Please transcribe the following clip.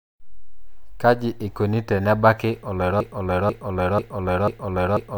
Kaji eikoni tenebaki oloirobi